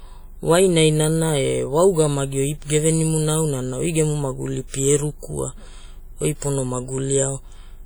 Wa inainana e wa ugamagi oi ge venimuna aunana oi gemu maguli pie rukua. Oi pono magulia ao